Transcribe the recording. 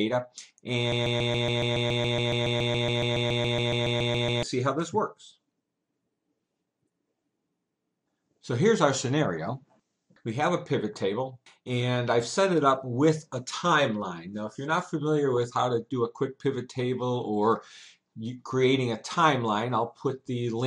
data and see how this works. So here's our scenario. We have a pivot table and I've set it up with a timeline. Now if you're not familiar with how to do a quick pivot table or creating a timeline, I'll put the